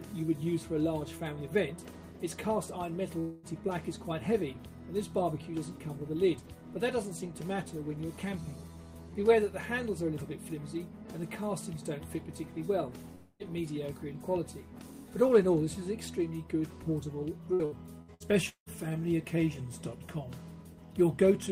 that you would use for a large family event. Its cast iron metal painted black is quite heavy, and this barbecue doesn't come with a lid, but that doesn't seem to matter when you're camping. Beware that the handles are a little bit flimsy and the castings don't fit particularly well, bit mediocre in quality. But all in all, this is an extremely good portable grill. SpecialFamilyOccasions.com, your go to